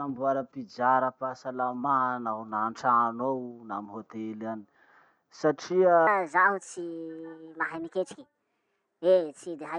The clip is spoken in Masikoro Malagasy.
fanamboara pizza ara-pahasalamàn'aho na antrano ao io na amy hotely any. Satria zaho tsy mahay miketriky. Eh! Tsy de haiko